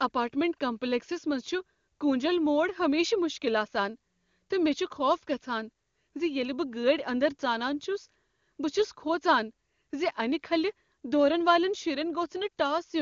Apartment complexes منٛز چھ كوٗنجل موڑ ہمیشہٕ مشکل آسان تہٕ مےٚ چھ خوف گژھان ز ییٚلہ بہٕ گٲڑۍ اندر ژانان چھس بہٕ چھس کھوژان ز ٲنۍ كھلہِ دورن والین شرین گوٚژھ نہ ٹاس یُن۔